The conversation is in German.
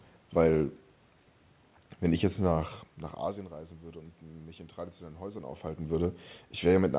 Weil wenn ich jetzt nach, nach Asien reisen würde und mich in traditionellen Häusern aufhalten würde, ich wäre ja mit einer